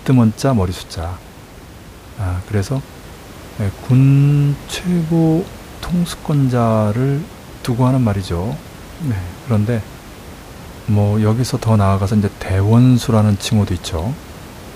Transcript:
으뜸원자 머리 숫자. 아, 그래서 예, 군 최고 통수권자를 두고 하는 말이죠. 네. 그런데 뭐 여기서 더 나아가서 이제 대원수라는 칭호도 있죠.